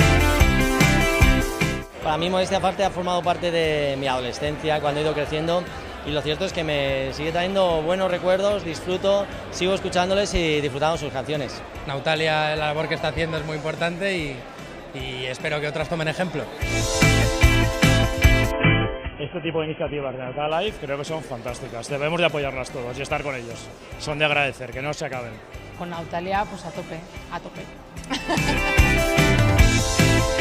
Para mí Modestia Aparte ha formado parte de mi adolescencia, cuando he ido creciendo, y lo cierto es que me sigue trayendo buenos recuerdos, disfruto, sigo escuchándoles y disfrutando sus canciones. Natalia la labor que está haciendo es muy importante y, y espero que otras tomen ejemplo este tipo de iniciativas de Natal creo que son fantásticas. Debemos de apoyarlas todos y estar con ellos. Son de agradecer, que no se acaben. Con Nautalia, pues a tope, a tope.